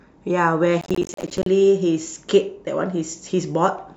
ya where he's actually his skate that one his his board